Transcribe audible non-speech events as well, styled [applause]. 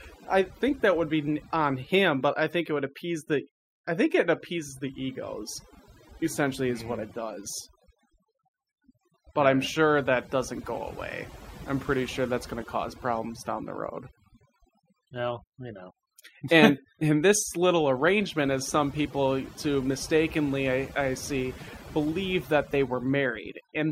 I think that would be on him, but I think it would appease the. I think it appeases the egos, essentially, is mm what mm-hmm. it does. But I'm sure that doesn't go away. I'm pretty sure that's going to cause problems down the road. Well, you know. and [laughs] in this little arrangement, as some people to mistakenly, I, I see, believe that they were married. And